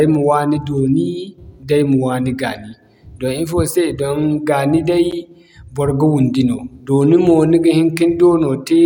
ay ma waani dooni, da ay ma waani gaani doŋ ifo se doŋ gaani day bor ga wundi no dooni mo ni ga hin ka ni doono te,